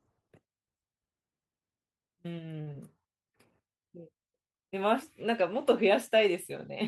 うん。で、まし、なんかもっと増やしたいですよね。